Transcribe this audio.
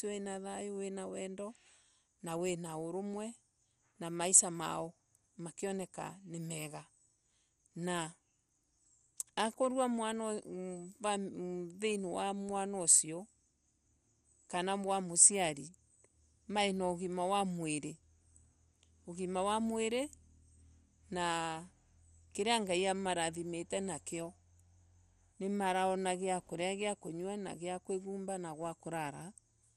tahyo wina wendo na urumwe na maisa maa makioneka ni mega na akorwa thiini wa mwana usio kana thiini wa musiari mai na ugima wa mwiri na kiria nagi amarathimire nakyo. nirarona gia kunya sia ekuimba na gwa kulala.